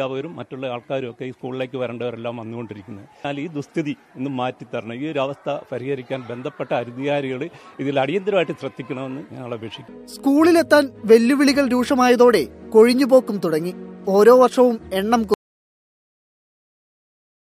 അധ്യാപകരും മറ്റുള്ള ആൾക്കാരും ഒക്കെ ഈ സ്കൂളിലേക്ക് വരേണ്ടവരെല്ലാം വന്നുകൊണ്ടിരിക്കുന്നത് എന്നാൽ ഈ ദുസ്ഥിതി ഒന്ന് മാറ്റിത്തരണം ഈ ഒരു അവസ്ഥ പരിഹരിക്കാൻ ബന്ധപ്പെട്ട അധികാരികൾ ഇതിൽ അടിയന്തരമായിട്ട് ശ്രദ്ധിക്കണമെന്ന് ഞങ്ങൾ അപേക്ഷിക്കും സ്കൂളിലെത്താൻ വെല്ലുവിളികൾ രൂക്ഷമായതോടെ കൊഴിഞ്ഞുപോക്കും തുടങ്ങി ഓരോ വർഷവും എണ്ണം